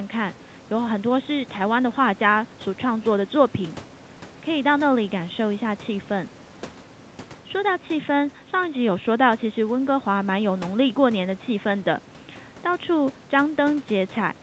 看，有很多是台湾的画家所创作的作品，可以到那里感受一下气氛。说到气氛，上一集有说到，其实温哥华蛮有农历过年的气氛的，到处张灯结彩，